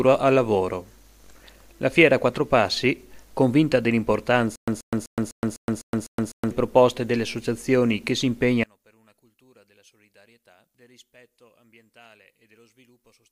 al lavoro. La Fiera Quattro Passi, convinta dell'importanza proposte delle associazioni che si impegnano per una cultura della solidarietà, del rispetto ambientale e dello sviluppo